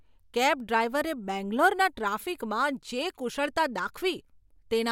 cab ડ્રાઈવરે બેંગ્લોરના ટ્રાફિકમાં જે કુશળતા દાખવી